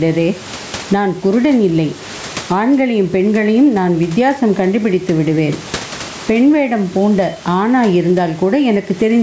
ஜோதிடரே நான் குருடன் இல்லை ஆண்களையும் பெண்களையும் நான் வித்தியாசம் கண்டுபிடித்து விடுவேன் பெண் வேடம் பூண்ட ஆணா இருந்தால் கூட எனக்கு தெரிந்து